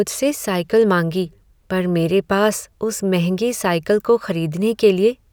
मुझसे साइकिल मांगी पर मेरे पास उस महंगी साइकिल को खरीदने के लिए